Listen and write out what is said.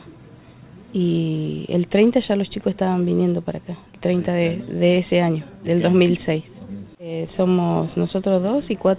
y el 30 ya los chicos estaban viniendo para acá, el 30 de, ese año, del 2006. Eh, somos nosotros dos y cuatro